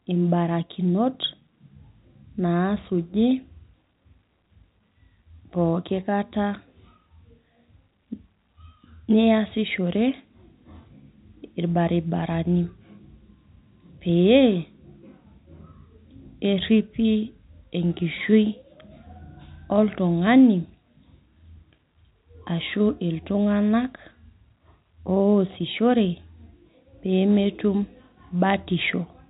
mabarakinot naasuji pooki kata niasishore irbaribarani pee eriipi enkishui oltung'ani ashu iltung'anak oosishore pee metumi batisho.